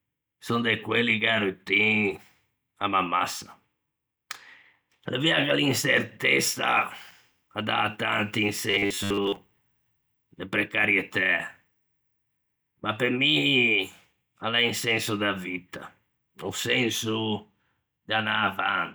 son de quelli che a routine a m'ammassa. L'é vea che l'inçertessa a dà à tanti un senso de precarietæ, ma pe mi a l'é un senso da vitta, o senso de anâ avanti.